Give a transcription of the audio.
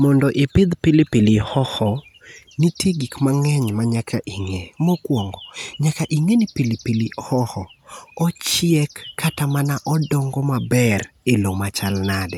Mondo ipidh pili pili hoho, nitie gik mang'eny ma nyaka ing'e. Mokwongo, nyaka ing'e ni pili pili hoho ochiek kata mana odongo maber e lo machal nande.